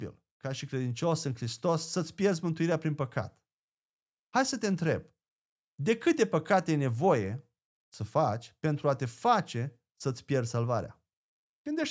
ca și credincios în Hristos, să-ți pierzi mântuirea prin păcat. Hai să te întreb, de câte păcate e nevoie să faci pentru a te face să-ți pierzi salvarea? Gândește-te